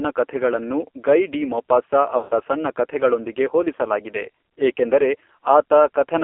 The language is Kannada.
ಕಥೆಗಳನ್ನು ಗಯ್ ಡಿ ಮೊಪಾಸಾ ಸಣ್ಣ ಕಥೆಗಳೊಂದಿಗೆ ಹೋಲಿಸಲಾಗಿದೆ, ಏಕೆಂದರೆ ಆತ